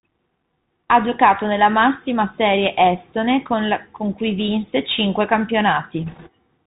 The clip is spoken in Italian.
Ha giocato nella massima serie estone con l' con cui vinse cinque campionati.